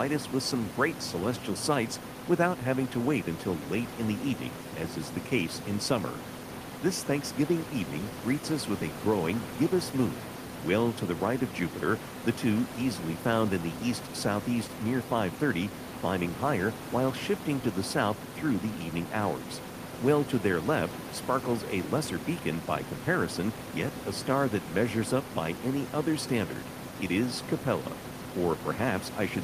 us with some great celestial sights without having to wait until late in the evening, as is the case in summer. This Thanksgiving evening greets us with a growing gibbous moon, well to the right of Jupiter, the two easily found in the east southeast near 5:30, climbing higher while shifting to the south through the evening hours. Well to their left sparkles a lesser beacon by comparison, yet a star that measures up by any other standard. It is Capella, or perhaps I should